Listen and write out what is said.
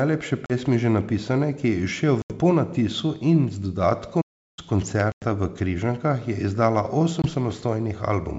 najlepše pesmi že napisane, ki je izšel ponatisu in z dodatkom s koncerta v Križankah, je izdala osem samostojnih albumov.